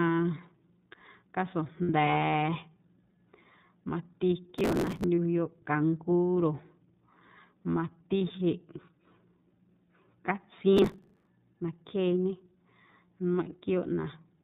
mꞌaaⁿ casojnda̱a̱, mati quiooꞌ na jndyuyoꞌ canguro, mati jeꞌ catsiaⁿ na cjeeñe nmeiⁿꞌ quiooꞌ na